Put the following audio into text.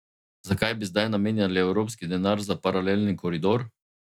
Zakaj bi zdaj namenjali evropski denar za paralelni koridor?